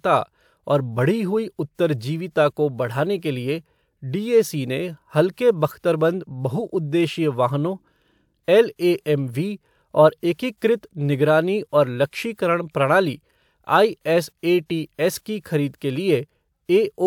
और बढ़ी हुई उत्तरजीविता को बढ़ाने के लिए, डीएसी ने हल्के बख्तरबंद बहुउद्देश्यीय वाहनों, एलएएमवी और एकीकृत निगरानी और लक्ष्यीकरण प्रणाली आईएसएटीएस की खरीद के लिए